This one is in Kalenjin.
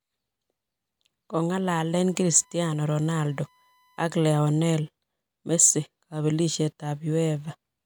Kong'alalen Christiano Ronaldo ak Lionel Messi kapelisiet ab uefa